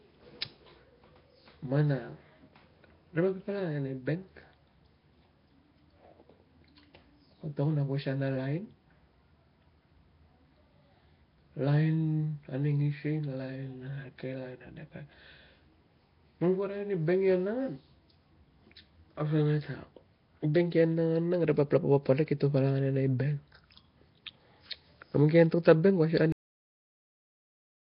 Mana tarung palak ane nei bank. ko tongon poisan a lain, lain ane ngising, lain ane ke, lain ane ve. Man ku arai na bank i anangan, ave leng ke ta, bank i anangan, ri vap lava, papalik kito palak ane nei bank. Man ki anto ta bank kuvo asek ta